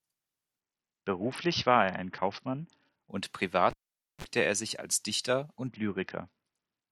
Beruflich war er ein Kaufmann und privat er sich als Dichter und Lyriker.